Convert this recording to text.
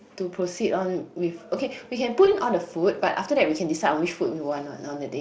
to proceed on with okay we can put in all the food but after that we can decide on which food we want what on the day